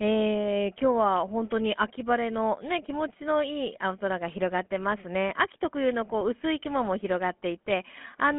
えー、今日は本当に秋晴れの、ね、気持ちのいい青空が広がってますね秋特有のこう薄い雲も広がっていてあ